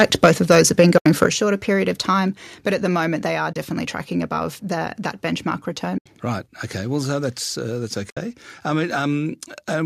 both of those have been going for a shorter period of time. But at the moment, they are definitely tracking above the, that benchmark return. Right. Okay. Well, so that's uh, that's okay. I mean, um, and